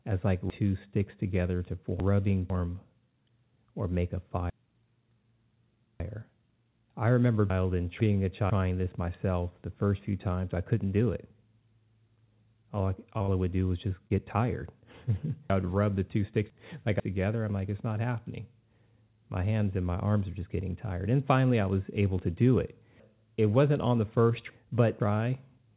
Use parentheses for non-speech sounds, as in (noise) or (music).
as like rubbing two sticks together to form or make a fire. I remember being a child and trying this myself the first few times. I couldn't do it. All I, all I would do was just get tired. (laughs) like I would rub the two sticks together. I'm like, it's not happening. My hands and my arms are just getting tired. And finally, I was able to do it. But it wasn't on the first try,